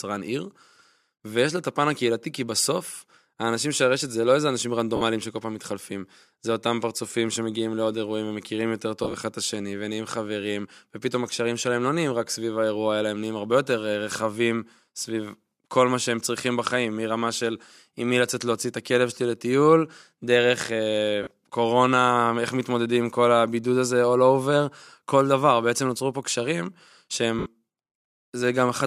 יצרן עיר, ויש לה את הפן הקהילתי, כי בסוף, האנשים של הרשת זה לא איזה אנשים רנדומליים שכל פעם מתחלפים. זה אותם פרצופים שמגיעים לעוד אירועים ומכירים יותר טוב אחד את השני, ונהיים חברים, ופתאום הקשרים שלהם לא נהיים רק סביב האירוע, אלא הם נהיים הרבה יותר אה, רחבים סביב כל מה שהם צריכים בחיים, מרמה של עם מי לצאת להוציא את הכלב שלי לטיול, דרך אה, קורונה, איך מתמודדים עם כל הבידוד הזה all over, כל דבר. בעצם נוצרו פה קשרים שהם, זה גם אחת